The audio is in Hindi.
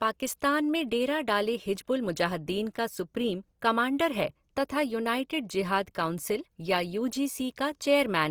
पाकिस्तान में डेरा डाले हिजबुल मुजाहद्दीन का सुप्रीम कमांडर है तथा युनाईटेड जिहाद काउंसील या यू जी सी का चेयरमैन